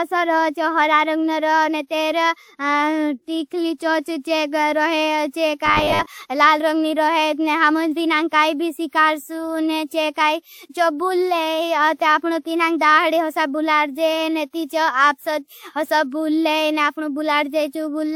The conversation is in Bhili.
असर चो हरा रंगन रो ने तेर तिकली चोच चेक रोहे। चेकाई लाल रंगनी रोहे ने हमस्ते तीनां काई भी सिकारसू ने चेकाई। चो बुले ते आपनो तीनां दाधी हसा बुलाड़। जे ने ती चो आपसच हसा बुले ने आपनो बुलाड़। जे चो बुले